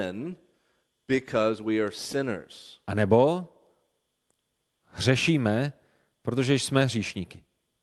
because we are sinners? A nebo hřešíme, protože jsme hříšníky?